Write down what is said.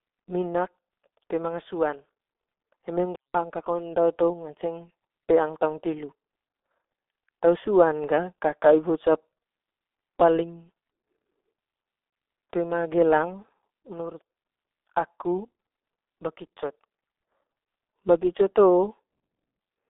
minak toe manga suan eme hang kaka ndaot ho ngaceng peang taung tilu te suan ga kat hot ca paling menurut aku ga bekicot bekicot hoo